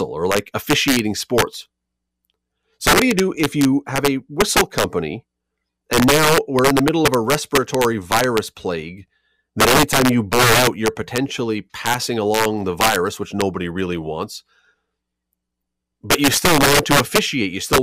or like officiating sports. So, what do you do if you have a whistle company and now we're in the middle of a respiratory virus plague that anytime you blow out, you're potentially passing along the virus, which nobody really wants? But you still want to officiate, you still